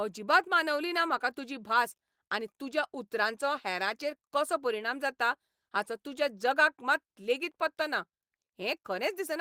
अजिबात मानवलीना म्हाका तुजी भास आनी तुज्या उतरांचो हेरांचेर कसो परिणाम जाता हाचो तुज्या जगाक मात लेगीत पत्तो ना हें खरेंच दिसना